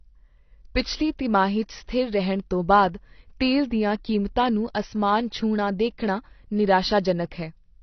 ਪਿਛਲੀ ਤਿਮਾਹੀ 'ਚ ਸਥਿਰ ਰਹਿਣ ਤੋਂ ਬਾਅਦ ਤੇਲ ਦੀਆਂ ਕੀਮਤਾਂ ਨੂੰ ਅਸਮਾਨ ਛੂਹਣਾ ਦੇਖਣਾ ਨਿਰਾਸ਼ਾਜਨਕ ਹੈ।